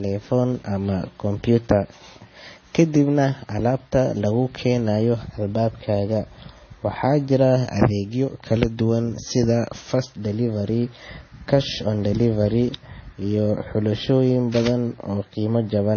taleefan ama computer, kadibna alaabta laguu keenayo albaabkaaga. Waxaa jira adeegyo kala duwan sida fast delivery, cash on delivery iyo xulashooyin badan oo qiimo jaban